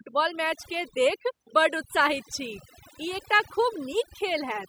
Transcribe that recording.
Football मैचकेँ देखि बड्ड उत्साहित छी! ई एकटा खूब नीक खेल हेत ।